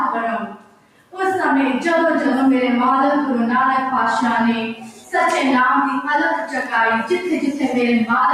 बरम उस समय जब जिथे जिथे मेरे मालक